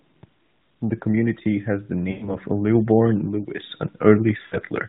The community has the name of Lilbourn Lewis, an early settler.